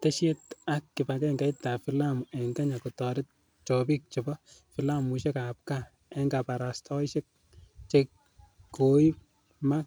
ketesyet ak kibagengeit ap filamu ing' Kenya kotaret chobik chebo filamusiek ap kaa eng' kabarastaosiek chegoiimak